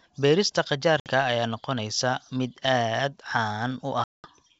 Beerista qajaarka ayaa noqonaysa mid aad u caan